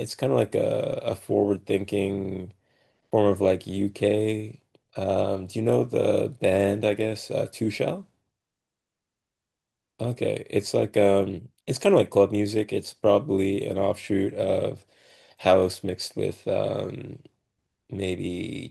it's kind of like a a forward-thinking form of like UK. Um, do you know the band, I guess, uh Two Shell? Okay, it's like um, it's kind of like club music. It's probably an offshoot of house mixed with um, maybe